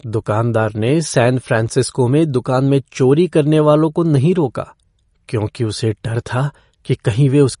दुकानदार ने San Francisco में दुकान में चोरी करने वालों को नहीं रोका क्योंकि उसे डर था कि कहीं वे उसकी